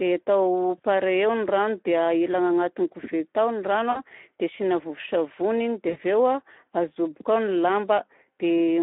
dia atao pare eo ny rano dia ahilana anaty koveta ao ny rano a dia asiana vovon-tsavony igny dia avy eo a azoboka ao ny lamba, dia